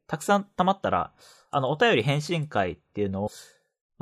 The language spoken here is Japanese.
たくさん溜まったら、あの、お便り返信会っていうのま